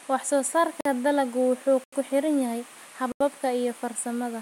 Wax soo saarka dalaggu wuxuu ku xiran yahay hababka iyo farsamada.